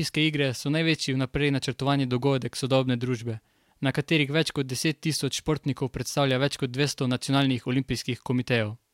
igre so največji vnaprej načrtovani dogodek sodobne družbe, na katerih več kot deset tisoč športnikov predstavlja več kot dvesto nacionalnih olimpijskih komitejev.